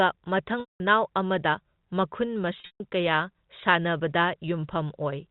ꯃꯊꯪ ꯃꯅꯥꯎ ꯑꯃꯗ ꯃꯈꯨꯟ ꯃꯁꯤꯡ ꯀꯌꯥ ꯁꯥꯟꯅꯕꯗ ꯌꯨꯝꯐꯝ ꯑꯣꯏ꯫